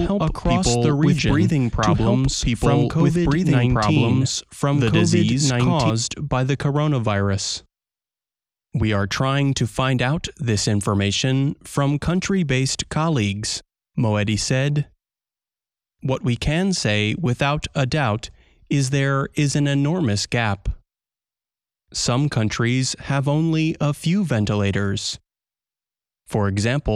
across the region to help people with breathing problems from COVID 19, the disease caused by the coronavirus. We are trying to find out this information from country based colleagues, Moeti said. What we can say without a doubt is there is an enormous gap. Some countries have only a few ventilators. For example,